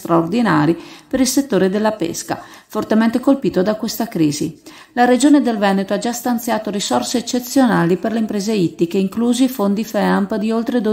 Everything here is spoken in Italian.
straordinari per il settore della pesca, fortemente colpito da questa crisi. La Regione del Veneto ha già stanziato risorse eccezionali per le imprese ittiche, inclusi fondi FEAMP di oltre